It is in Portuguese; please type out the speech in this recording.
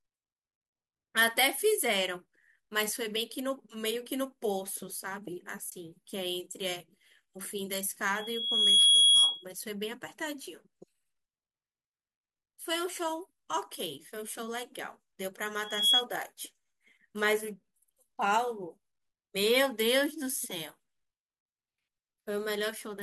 Até fizeram, mas foi bem que no meio que no poço, sabe? Assim, que é entre é, o fim da escada e o começo do palco, mas foi bem apertadinho. Foi um show ok, foi um show legal, deu pra matar a saudade. Mas o de Paulo, meu Deus do céu, foi o melhor show da